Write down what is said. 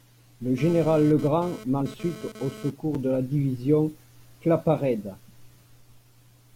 Le général Legrand ensuite au secours de la division Claparède.